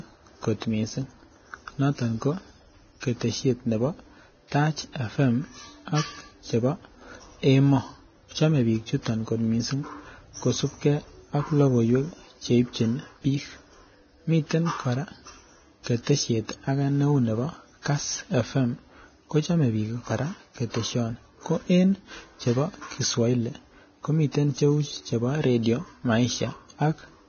kot missing noton ko keteshet nebo Tarch FM ak che chebo Emoo. Chome bik chuton missing kosibigee ak lokoiwek cheipchin bik. Miten Koraa keteshet ake neun nebo Kass FM kochome bik kora ketedhoni ko en chebo kiswahili komiten chebo radio maisha ak